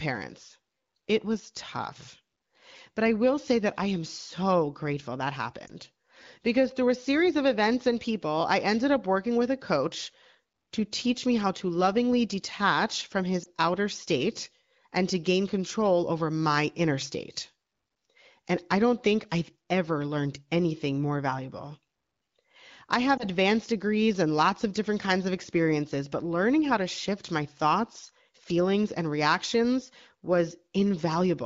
parents. It was tough. But I will say that I am so grateful that happened because through a series of events and people, I ended up working with a coach to teach me how to lovingly detach from his outer state and to gain control over my inner state. And I don't think I've ever learned anything more valuable. I have advanced degrees and lots of different kinds of experiences, but learning how to shift my thoughts, feelings, and reactions was invaluable.